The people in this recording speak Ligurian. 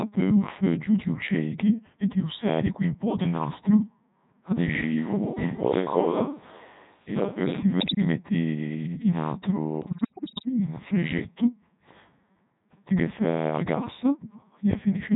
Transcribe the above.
Dapeu o feuggio ti ô ceighi e ti ô særi un pö de nastro adexivo ò con un pö de còlla. E dapeu se ti veu ti ghe metti un atro frexetto, ti ghe fæ a gassa e a finisce